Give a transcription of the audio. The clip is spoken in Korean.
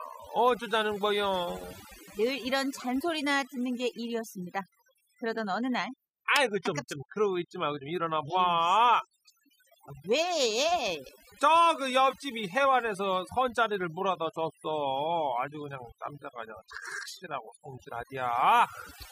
어쩌자는 거요 늘 이런 잔소리나 듣는 게 일이었습니다 그러던 어느 날 아이고 좀 좀 그러고 있지 말고 좀 일어나 봐 아, 왜? 저 그 옆집이 해완에서 선자리를 물어다 줬어 아주 그냥 남자가 그냥 착실하고 성실하디야